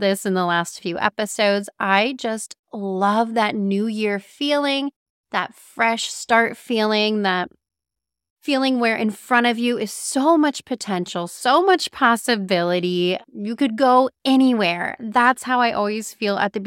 this in the last few episodes. I just love that new year feeling, that fresh start feeling, that feeling where in front of you is so much potential, so much possibility. You could go anywhere. That's how I always feel at the